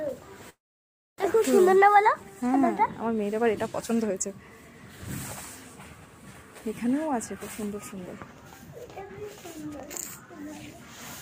খুব সুন্দর না বলো আমার মেয়ের আবার এটা পছন্দ হয়েছে এখানেও আছে খুব সুন্দর সুন্দর